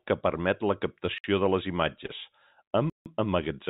que permet la captació de les imatges, amb emmagatzemament